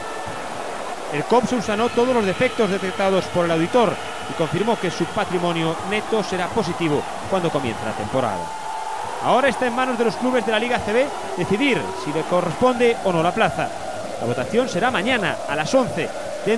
El todos los defectos detectados por el auditor y confirmó que su patrimonio neto será positivo cuando comience la temporada. Ahora está en manos de los clubes de la Liga CB decidir si le corresponde o no la plaza. La votación será mañana a las 11, dentro